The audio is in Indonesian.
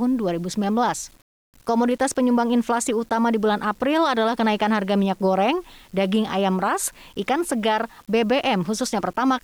tahun 2019. Komoditas penyumbang inflasi utama di bulan April adalah kenaikan harga minyak goreng, daging ayam ras, ikan segar, BBM khususnya Pertamax,